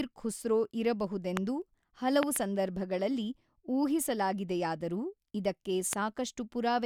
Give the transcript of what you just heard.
ಖುಸ್ರೋ ಇರಬಹುದೆಂದು ಹಲವು ಸಂದರ್ಭಗಳಲ್ಲಿ ಊಹಿಸಲಾಗಿಯಾದರೂ ಇದಕ್ಕೆ ಸಾಕಷ್ಟು